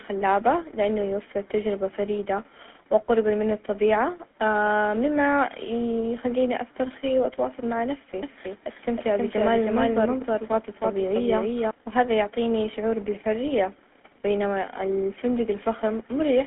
مظلمة؛ لإن القلعة تحمل طبع تاريخي ،وأجواء غامظة ،وتجربة استكشاف الأماكن القديمة تكون مثيرة، استمتع بالتاريخ والعمارات الفريدة ،بينما -ق- قظاء ليلة في خيمة على قمة جبل يكون رائع،